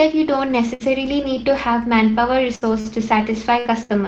that you don't necessarily need to have manpower resource to satisfy customers